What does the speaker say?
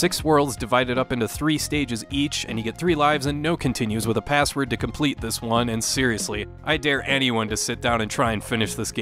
six worlds divided up into three stages each, and you get three lives and no continues with a password to complete this one, and seriously, I dare anyone to sit down and try and finish this